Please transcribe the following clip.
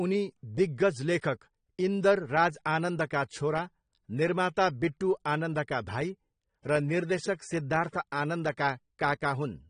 उनी दिग्गज लेखक इन्दरराज आनन्दका छोरा, निर्माता बिट्टू आनन्दका भाइ र निर्देशक सिद्धार्थ आनन्दका काका हुन्।